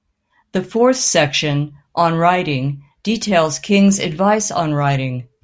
The fourth section, "On Writing", details King's advice on writing.